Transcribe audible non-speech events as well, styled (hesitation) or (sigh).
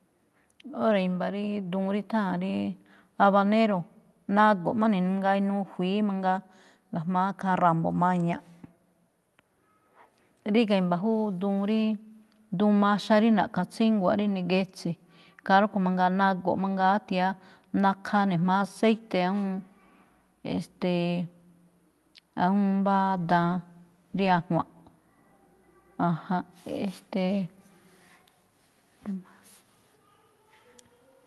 (hesitation) óra̱ i̱mba̱ ríí duun ríí duun rí itháa̱n ríí abanero, nago̱ꞌ má ne̱ mangaa inuu jui̱í mangaa ga̱jamá̱ khaa ra̱mbo̱ maña̱ꞌ. Ríga̱ i̱mba̱ júú duun rí, duun maxa rí na̱ꞌkha tsíngua̱ꞌ rí negetse̱, khaa rúꞌkho̱ mangaa nago̱ꞌ mangaa, áthia̱á nakhaa ne̱ jma̱á aceite awúun, (noise) e̱ste̱e̱, (hesitation) awúun mbáá daan rí ajwa̱nꞌ, (noise) ajánꞌ, ajánꞌ. E̱ste̱e̱. (noise)